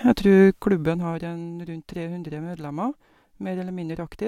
Jeg trur klubben har en rundt tre hundre medlemmer, mer eller mindre aktiv.